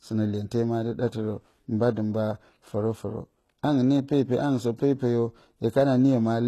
Sɨnǝ lyente ma dɨ ɗa tɨrǝ mba-dɨ-mba fǝrǝ-fǝrǝ. angɨn ne pepe, angɨn sǝ pepeyo. Hye kana niyo ma